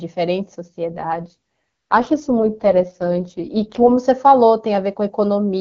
diferentes sociedades. Acho isso muito interessante. E que, como você falou, tem a ver com economia,